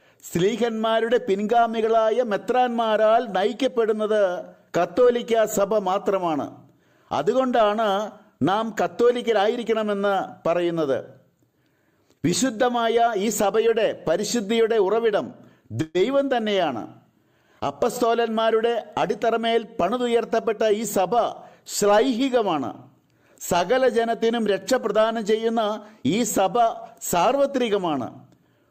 സ്ലീഹന്മാരുടെ പിൻഗാമികളായ മെത്രാന്മാരാൽ നയിക്കപ്പെടുന്നത് കത്തോലിക്ക സഭ മാത്രമാണ് അതുകൊണ്ടാണ് നാം കത്തോലിക്കരായിരിക്കണമെന്ന് പറയുന്നത് വിശുദ്ധമായ ഈ സഭയുടെ പരിശുദ്ധിയുടെ ഉറവിടം ദൈവം തന്നെയാണ് അപ്പസ്തോലന്മാരുടെ അടിത്തറമേൽ പണിതുയർത്തപ്പെട്ട ഈ സഭ ശ്ലൈഹികമാണ് സകല ജനത്തിനും രക്ഷപ്രദാനം ചെയ്യുന്ന ഈ സഭ സാർവത്രികമാണ്